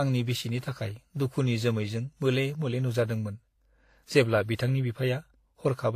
आंनि बिसिनि थाखाय दुखुनि जोमैजों मोले-मोले नुजादोंमोन, जेब्ला बिथांनि बिफाया हरखाबै